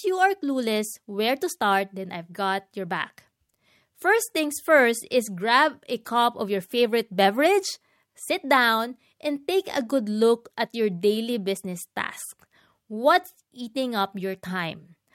you are clueless where to start, then I've got your back. First things first is grab a cup of your favorite beverage, sit down, and take a good look at your daily business tasks. What's eating up your time?